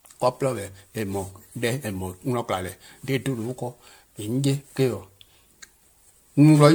Problem :eh no-a deh :eh no-a worn :kma deh dha 'bluhba: :daa ken 'on 'ye-a eh 'o, 'on 'wluh